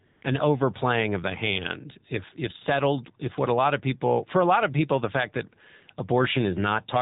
an overplaying of the hand, if if settled, if what a lot of people, for a lot of people, the fact that abortion is not talked